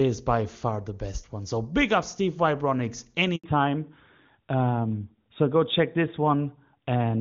is by far the best one. So big up Steve Vibronics anytime. Um, so go check this one. And